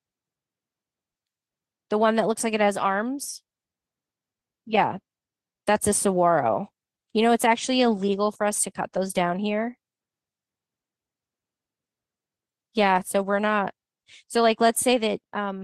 the one that looks like it has arms? Yeah, that's a saguaro. You know, it's actually illegal for us to cut those down here. Yeah, so we're not So like let's say that um